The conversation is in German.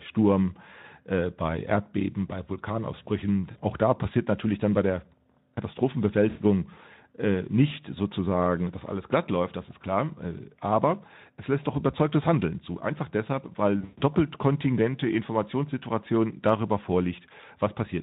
Sturm, äh, bei Erdbeben, bei Vulkanausbrüchen. Auch da passiert natürlich dann bei der Katastrophenbewältigung äh, nicht sozusagen, dass alles glatt läuft, das ist klar, äh, aber es lässt doch überzeugtes Handeln zu. Einfach deshalb, weil eine doppelt kontingente Informationssituation darüber vorliegt, was passiert